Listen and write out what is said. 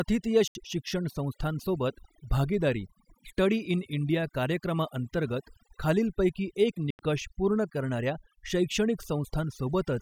प्रतिथयश शिक्षण संस्थांसोबत भागीदारी स्टडी इन इंडिया कार्यक्रमाअंतर्गत खालीलपैकी एक निकष पूर्ण करणाऱ्या शैक्षणिक संस्थांसोबतच